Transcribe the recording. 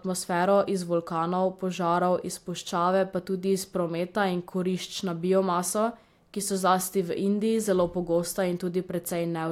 atmosfero iz vulkanov, požarov, iz puščave pa tudi iz prometa in kurišč na biomaso, ki so zlasti v Indiji zelo pogosta in tudi precej